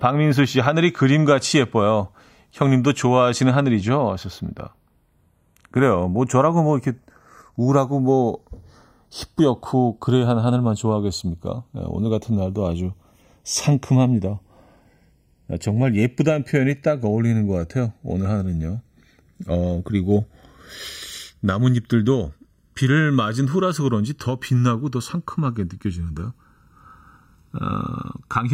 박민수 씨 하늘이 그림같이 예뻐요. 형님도 좋아하시는 하늘이죠 하셨습니다. 그래요 뭐 저라고 뭐 이렇게 우울하고 뭐 희뿌옇고 그레이한 하늘만 좋아하겠습니까? 네, 오늘 같은 날도 아주 상큼합니다. 아, 정말 예쁘다는 표현이 딱 어울리는 것 같아요. 오늘 하늘은요. 어, 그리고 나뭇잎들도 비를 맞은 후라서 그런지 더 빛나고 더 상큼하게 느껴지는데요. 어,